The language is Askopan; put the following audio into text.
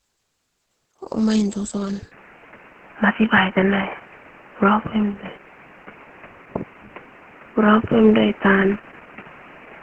Omain toton masi pai tanai pura puem roit pura puem roit tan.